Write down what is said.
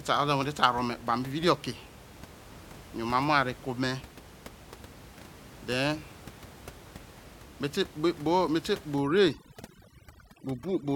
sai rowo ome evao luoke yo omamo oware ke ome then mete kpekpo mete kpoho ore